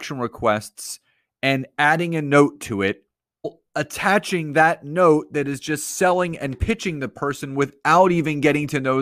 requests and adding a note to it attaching that note that is just selling and pitching the person without even getting to know